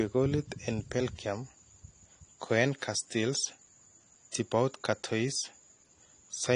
koolit en Belgium: Koen Casteels , Thibaut Courtois ,